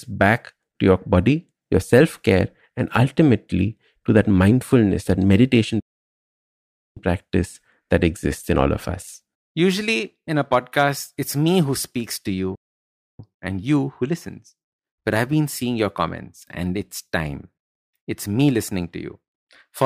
back to your body, your self care, and ultimately to that mindfulness, that meditation practice that exists in all of us. Usually in a podcast, it's me who speaks to you and you who listens. But I've been seeing your comments and it's time. It's me listening to you.